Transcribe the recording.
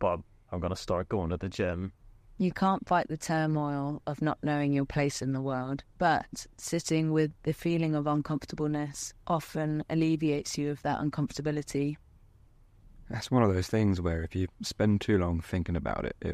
but I'm going to start going to the gym. You can't fight the turmoil of not knowing your place in the world, but sitting with the feeling of uncomfortableness often alleviates you of that uncomfortability. That's one of those things where if you spend too long thinking about it,